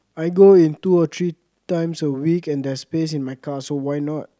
I go in two or three times a week and there's space in my car so why not